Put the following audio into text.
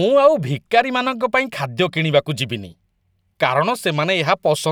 ଆଉ ଭିକାରିମାନଙ୍କ ପାଇଁ ଖାଦ୍ୟ କିଣିବାକୁ ଯିବିନି, କାରଣ ସେମାନେ ଏହା ପସନ୍ଦ